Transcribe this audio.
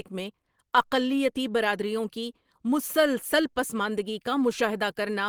میں اقلیتی برادریوں کی مسلسل پسماندگی کا مشاہدہ کرنا